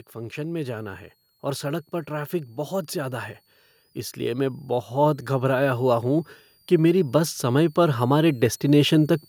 एक फ़ंक्शन में जाना है और सड़क पर ट्रैफ़िक बहुत ज्यादा है, इसलिए मैं बहुत घबराया हुआ हूँ कि मेरी बस समय पर हमारे डेस्टिनेशन तक